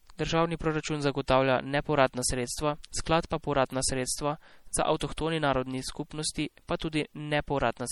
Državni proračun zagotavlja nepovratna sredstva, sklad pa povratna sredstva, za avtohtoni narodni skupnosti pa tudi nepovratna